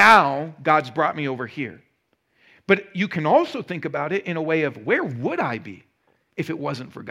now God's brought me over here. But you can also think about it in a way of where would I be if it wasn't for